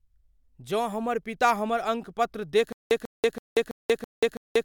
जँ हमर पिता हमर अंकपत्र देखताह